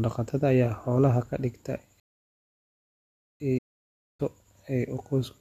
Xoolo-dhaqatada ayaa xoolaha ka dhigta il oo ay qoysaskooda